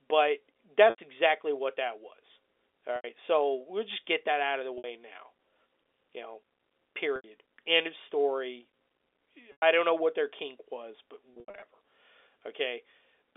but that's exactly what that was. All right. So we'll just get that out of the way now. You know, period. End of story. I don't know what their kink was, but whatever. Okay.